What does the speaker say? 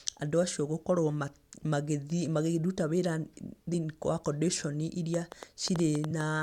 andũ acio gũkorũo makiruta wĩra thiini wa condition irĩa irĩ na